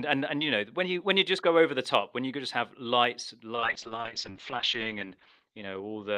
and and you know when you when you just go over the top when you just have lights lights lights and flashing and you know all the